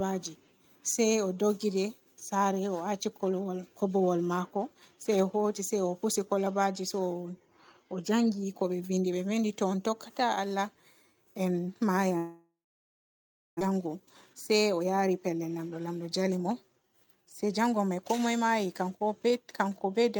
kulbaji se o duggi ye saare o acci kub-kumbowol maako se o hooti se o pusi kulbaji se o njanngi ko be vinndi. Be vinndi to on tokka ta Allah en maayan janngo, se o yaari pellel laamɗo, laamɗo jaali mo se jango may komoi maayi kanko be kanko be